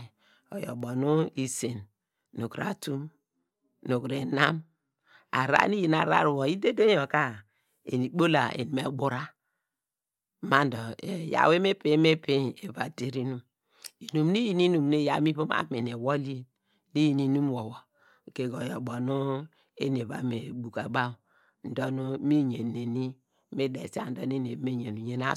oyor ubo nu kuru a tumn, nu kuru inam ahrar wor wor idedieny yor ka ikpola eni me bura ma dor eyaw inupiny inupiny eva der inum, inum iyin inum nu iyaw mu ivom anum iwol yin nu iyin inum wor wor goge oyor ubo nu eni eva me buka baw dor nu mi yena nu eni ni desia, dor nu me yen uyen